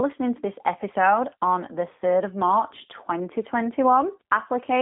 listening to this episode on the 3rd of March 2021, applications